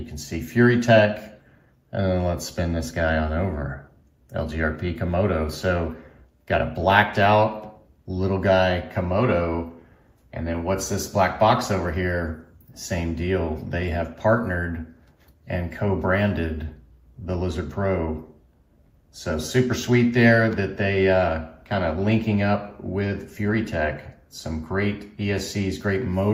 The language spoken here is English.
you can see Furitek, and then let's spin this guy on over. LGRP Komodo. So got a blacked out little guy Komodo. And then what's this black box over here? Same deal. They have partnered and co-branded the Lizard Pro. So super sweet there that they uh, kind of linking up with Furitek some great ESCs, great